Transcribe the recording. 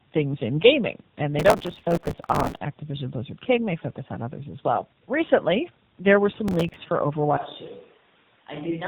things in gaming. And they don't just focus on Activision Blizzard King, they focus on others as well. Recently, there were some leaks for Overwatch 2. I did